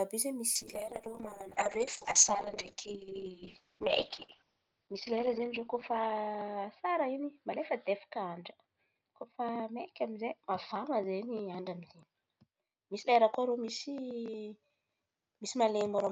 àby iô ze, misy lera rô man̈ana aroe fo: asara ndraiky maiky. Misy lera zen̈y rô koa fa asara in̈y malefadefaka andra. Koa fa maiky amy zay, mafana ze andra amy zin̈y. Misy lera koa irô misy, misy malen̈y